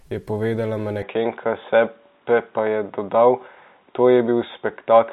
je povedala manekenka, Sepe pa je dodal: 'To je bil spektakel